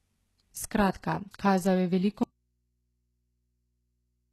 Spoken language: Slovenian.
Skratka, kazal je veliko